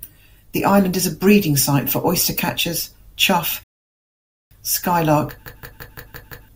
The island is a breeding site for oystercatchers, chough, skylark